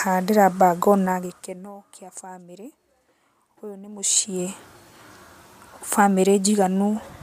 ndĩramba ngona gĩkeno kĩa bamĩrĩ. Ũyũ nĩ mũciĩ, bamĩrĩ njiganu